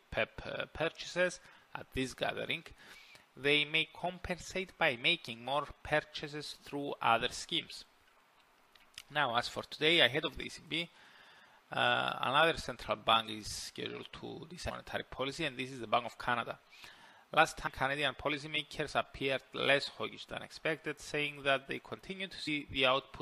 PEPP uh, purchases at this gathering, they may compensate by making more purchases through other schemes. Now, as for today, ahead of the ECB, uh, another central bank is scheduled to decide monetary policy, and this is the Bank of Canada. Last time, Canadian policymakers appeared less hawkish than expected, saying that they continue to see the output